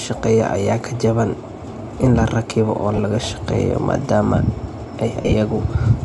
shaqeeya ayaa ka jaban in la rakibo oo la shaqeeyo maadaama ay iyagu